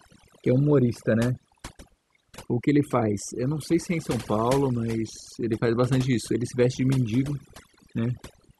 que é humorista, né? O que ele faz? Eu não sei se é em São Paulo, mas ele faz bastante isso. Ele se veste de mendigo, né?